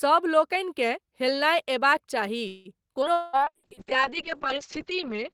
सबलोकनिकेँ हेलनाय अयबाक चाही, कोनो बाढ़ि इत्यादि के परिस्थितिमे